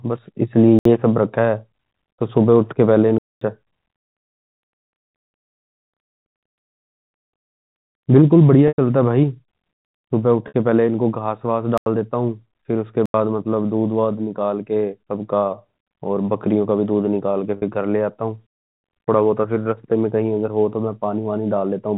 बस इसलिए ये सब रखा है तो सुबह उठ के पहले इनको अच्छा बिल्कुल बढ़िया चलता है भाई सुबह उठ के पहले इनको घास वास डाल देता हूँ फिर उसके बाद मतलब दूध वाध निकाल के सबका और बकरियों का भी दूध निकाल के फिर घर ले आता हूँ थोड़ा बहुत और फिर रास्ते में कहीं अगर हो तो मैं पानी वानी डाल लेता हूँ